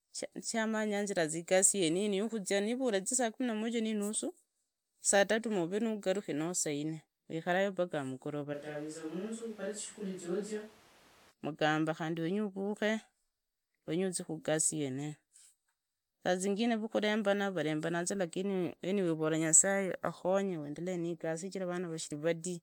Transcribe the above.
sha ma nyanziraza igasi yeneyi ni yu khuzia, niva urazia saa tatu uvava ni ugarukhi nee saa ine uikharayo mpaka amugorovo dawe uiza munzu ukhore zi shuguli zyozyo mugamba khandi wenye uvukhe wenye uzie khugasi yeneyo. Saa zingine vukhurembana varembatsa but any away uvoraza vashiri vadi